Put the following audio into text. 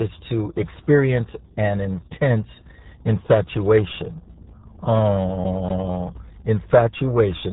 is to experience an intense infatuation. Oh, infatuation.